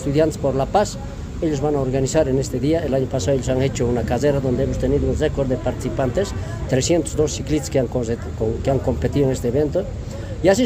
Estudiantes por la Paz. Ellos van a organizar en este día, el año pasado ellos han hecho una casera donde hemos tenido un récord de participantes, 302 ciclistas que han, competido en este evento. Y así